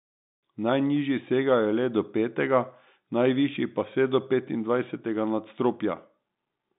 Najnižji segajo le do petega, najvišji pa vse do petindvajsetega nadstropja.